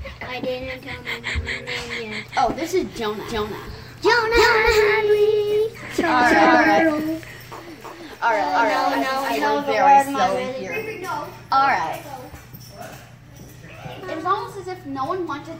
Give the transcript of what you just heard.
I didn't tell my name yet. Oh, this is Jonah. Jonah Hadley. Turtles. All right. All right. Oh, no, I just see are All right was almost as if no one wanted